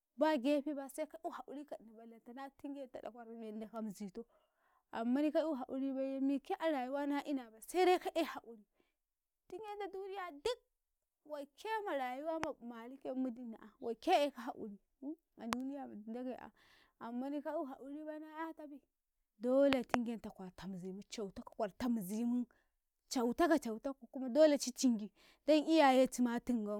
ba gefema sai hakauri ballantana tingenta ɗakwara men do mizito ammani ka eu haquri baiye mike a rayuwa inabai sede ka e haquri, tingenta duniya duk waike ma rayuwa ma maliki yaumi iddini an waike eka haquri a duniya mandagai an ammani ka eu haquribai na 'yatabi dole tingenta kwarta muzimu cautaka kwarta mizimu cautakau, cautakau kuma dole ci tingi don iyaye cima tingankau